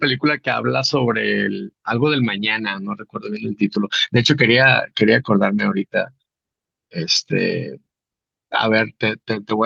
película que habla sobre el, algo del mañana, no recuerdo bien el título. De hecho, quería, quería acordarme ahorita. Este, a ver, te, te, te voy